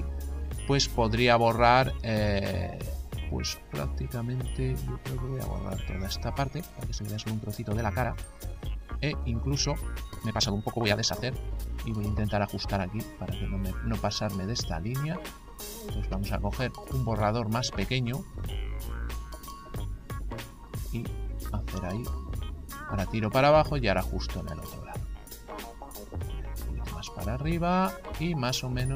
pues podría borrar eh, pues prácticamente yo creo que voy a borrar toda esta parte para que se vea solo un trocito de la cara e incluso me he pasado un poco voy a deshacer y voy a intentar ajustar aquí para que no pasarme de esta línea vamos a coger un borrador más pequeño y hacer ahí. Ahora tiro para abajo y ahora justo en el otro lado. más para arriba y más o menos